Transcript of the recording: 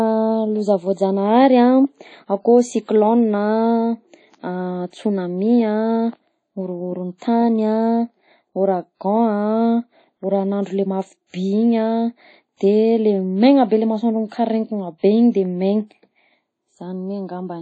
loza voajanahary a: akao cyclone a, tsunami a, horohorontany an, ouragan a, oragn'andro le mafy be igny a, de la megna be le masoandro mikarainkona be igny de megna zany mi angambany.